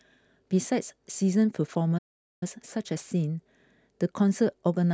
besides seasoned performers such as Sin the concert